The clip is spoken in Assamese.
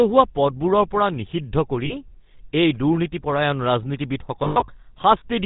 পদবোৰৰ পৰা নিষিদ্ধ কৰি এই দুৰ্নীতিপৰায়ণ ৰাজনীতিবিদসকলক শাস্তি